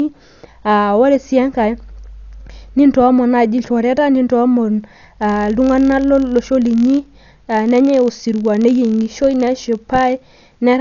, ore sii enkae nintoomon naaji ilchoreta ,nintoomon itung'anak lolosho linyi , nenyae osirua neyieng'ishoi neshipae,